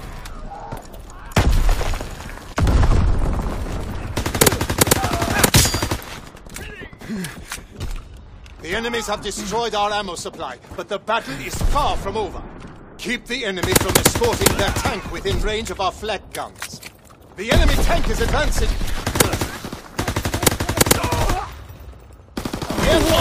The enemies have destroyed our ammo supply, but the battle is far from over. Keep the enemy from escorting their tank within range of our flak guns. The enemy tank is advancing!